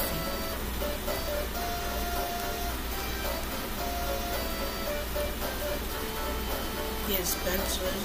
He has spencer's